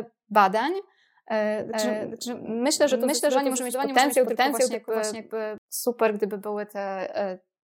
badań, E, także myślę, że to zdecydowanie może mieć potencjał, tylko właśnie jakby super, gdyby były te, e,